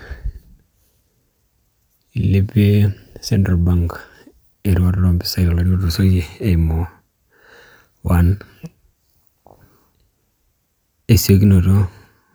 ilepie Central Bank eriwaroto ompisai tolari lotulusoyie eimu ; 1 esiokinoto